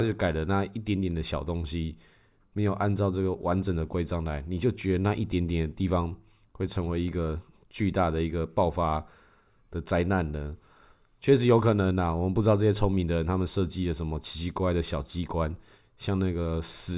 就改了那一点点的小东西，没有按照这个完整的规章来，你就觉得那一点点地方会成为一个巨大的一个爆发的灾难呢？确实有可能啊，我们不知道这些聪明的人他们设计了什么奇奇怪怪的小机关。像那个死